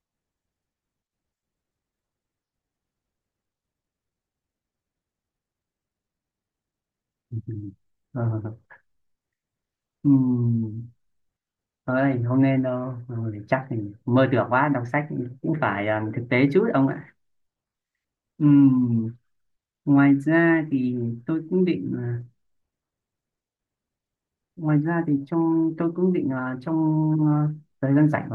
ừ. Ờ, ừ. Ơi, không nên đâu. Ừ, chắc thì mơ tưởng quá đọc sách cũng phải à, thực tế chút ông ạ. Ừ. Ngoài ra thì tôi cũng định à, ngoài ra thì trong tôi cũng định à, trong à, thời gian rảnh của